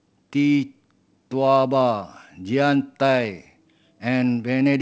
Tee Tua Ba Jean Tay and Benedict